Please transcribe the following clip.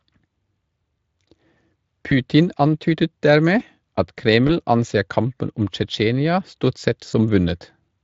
Putin antydet dermed at Kreml anser kampen om Tsjetsjenia stort sett som vunnet.